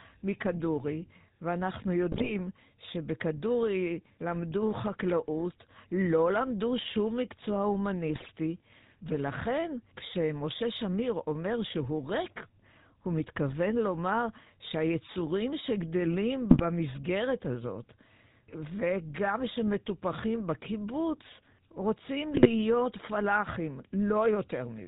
מכדורי, ואנחנו יודעים שבכדורי למדו חקלאות, לא למדו שום מקצוע הומניסטי, ולכן כשמשה שמיר אומר שהוא ריק, הוא מתכוון לומר שהיצורים שגדלים במסגרת הזאת, וגם שמטופחים בקיבוץ, רוצים להיות פלאחים, לא יותר מזה.